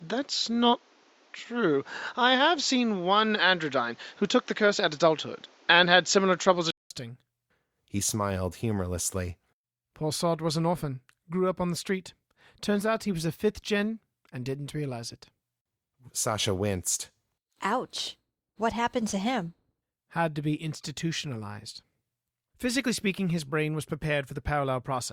that's not true. I have seen one Androgyne who took the curse at adulthood and had similar troubles adjusting. He smiled humorlessly. Poor Sod was an orphan, grew up on the street. Turns out he was a fifth gen and didn't realize it. Sasha winced. Ouch. What happened to him? Had to be institutionalized. Physically speaking, his brain was prepared for the parallel processing,